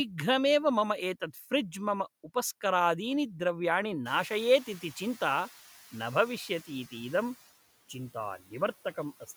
शीघ्रमेव मम एतत् फ़्रिज् मम उपस्करादीनि द्रव्याणि नाशयेत् इति चिन्ता न भविष्यति इति इदं चिन्तानिवर्तकम्